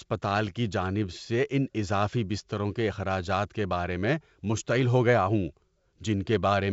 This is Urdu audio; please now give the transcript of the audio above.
اسپتال کی جانب سے ان اضافی بستروں کے اخراجات کے بارے میں مشتعل ہو گیا ہوں جن کے بارے